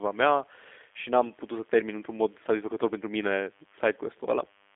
mea și n-am putut să termin într-un mod satisfăcător pentru mine side quest-ul ăla.